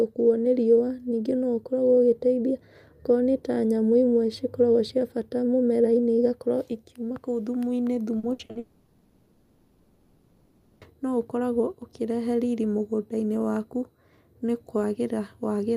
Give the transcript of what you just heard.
gũkuo nĩ riũa. Ningĩ no ũkoragwo ũgĩteithia okorwo nĩta nyamũ imwe cikoragwo cia bata mũmera-inĩ igakorwo ikiuma kũu thumu-inĩ. Thumu ũcio nĩ no ũkoragwo ũkĩrehe ririr mũgũnda-inĩ waku, nĩ kwagĩra wagĩraga